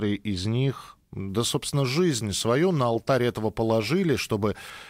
из них да, собственно, жизнь свою на алтарь этого положили, чтобы